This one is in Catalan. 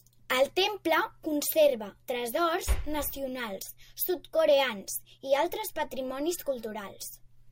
El temple conserva tresors nacionals sud-coreans i altres patrimonis culturals.